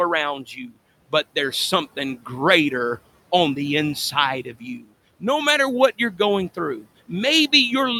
around you, but there's something greater on the inside of you. No matter what you're going through, maybe you're